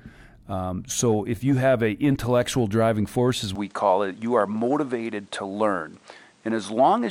Um, so if you have an intellectual driving force, as we call it, you are motivated to learn. And as long